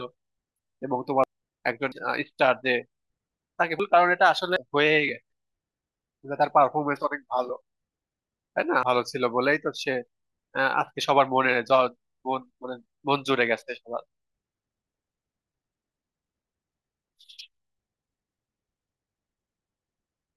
এবং তোমার একজন স্টার যে তাকে কারণ এটা আসলে হয়ে গেছে তার পারফরমেন্স অনেক ভালো তাই না ভালো ছিল বলেই তো সে আহ, আজকে সবার মনে জ- মন মানে মন জুড়ে গেছে সবার